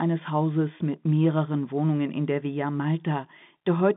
eines Hauses mit mehreren Wohnungen in der Via Malta, der